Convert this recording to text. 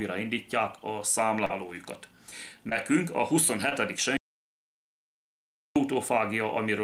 újraindítják a számlálójukat. Nekünk, a 27. senkiknek autofágia, amiről